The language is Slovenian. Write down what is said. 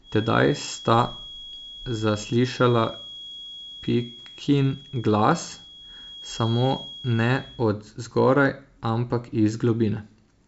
Tedaj sta zaslišala Pikin glas, samo ne od zgoraj, ampak iz globine.